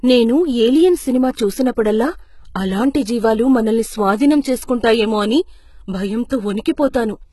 నేను "ఏలియన్" సినిమా చూసినప్పుడల్లా అలాంటి జీవాలు మనల్నిస్వాధీనం చేసుకుంటాయేమో అని భయంతో వణికిపోతాను.